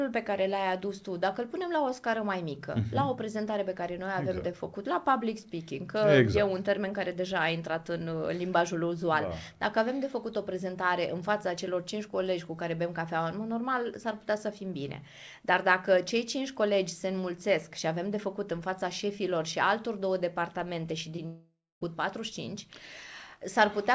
pe care l-ai adus tu, dacă îl punem la o scară mai mică, uh-huh. la o prezentare pe care noi avem exact. de făcut, la public speaking, că exact. e un termen care deja a intrat în uh, limbajul uzual. Da. Dacă avem de făcut o prezentare în fața celor cinci colegi cu care bem cafea, în mod normal s-ar putea să fim bine. Dar dacă cei cinci colegi se înmulțesc și avem de făcut în fața șefilor și altor două departamente și din făcut 45, s-ar putea